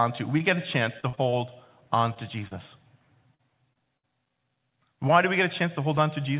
on to. We get a chance to hold on to Jesus. Why do we get a chance to hold on to Jesus?